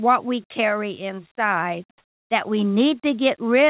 what we carry inside that we need to get rid